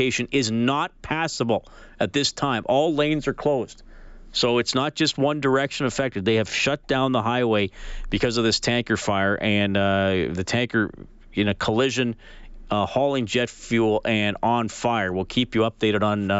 location is not passable at this time. All lanes are closed. So it's not just one direction affected. They have shut down the highway because of this tanker fire and uh, the tanker in a collision. Uh, hauling jet fuel and on fire. We'll keep you updated on